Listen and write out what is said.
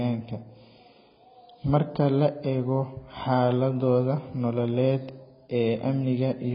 deegaanka, maarka laa ego waxa ladoda nololet ee amniga iyo